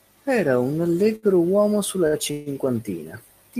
Era un allegro uomo sulla cinquantina, di